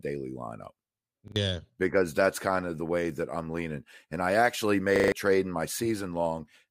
daily lineup. Yeah, because that's kind of the way that I'm leaning. And I actually made a trade in my season long